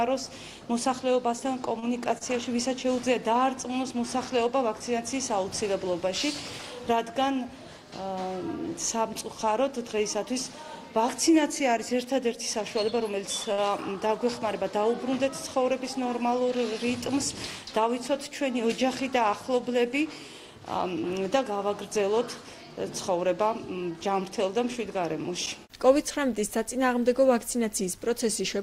მოსახლეობასთან კომუნიკაციაში, ვისაც შეუძლია დაარწმუნოს მოსახლეობა ვაქცინაციის აუცილებლობაში, რადგან სამწუხაროდ დღეისათვის ვაქცინაცია არის ერთადერთი საშუალება, რომელიც დაგვეხმარება დაუბრუნდეთ ცხოვრების ნორმალურ რიტმს, დავიცოთ ჩვენი ოჯახი და ახლობლები და გავაგრძელოთ ცხოვრება ჯანმრთელ და მშვიდ გარემოში. COVID-19-ის საწინააღმდეგო ვაქცინაციის პროცესი